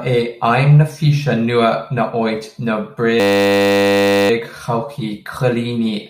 é aidhm na físe nua ná áit na bréagshochaí coilíní